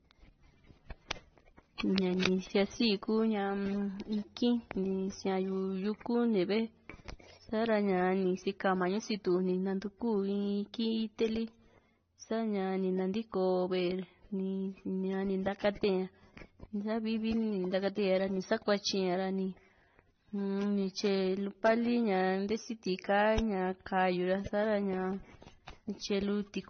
ñani sia´si ku ikì´n ni siayu yuku ntivee sa´ra ni sika mañu situ ni nantuku in ikì´n iteli sa´ña ni natiko ve´e ni ni ntakateña sa vii vii ni ntakateña ni sakuatyi na ra uun ni tyae pali ntee siti ka´a ña ka´yura sa ñaa ni tyaelu